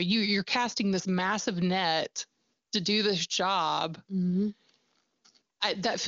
you you're casting this massive net to do this job. Mm-hmm. I, that